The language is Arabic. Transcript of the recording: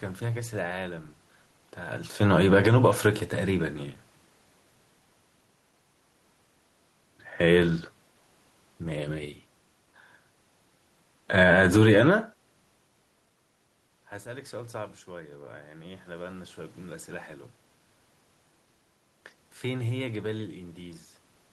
كان فيها كأس العالم بتاع 2000 و- يبقى جنوب افريقيا تقريبا يعني حلو مية مية آه، آه، دوري انا هسألك سؤال صعب شوية بقى يعني إيه، احنا بقالنا شوية بنقول أسئلة حلوة فين هي جبال الانديز